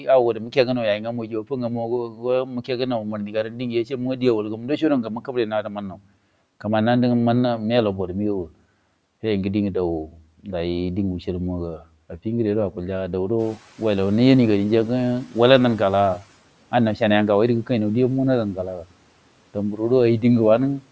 ago gərə məke gənu gay ngamu ayrə affa ngamu ay go məke gənaw umarni ngadan diengə yacemu ngwə awal gamu naco guru ngə məkəbəri naw ya gərə mannaw, kəma nandə ngwə məyalaw borə məgaw ga, yoyo diengə daw die wucəmma ga afi gəde guro akulja ga dawguro, welaw najiyani gani yangwə wunadan gala an nau saniya ngagwai gərə gəkay naw die amu wurada gəa ga, dan muru guro wano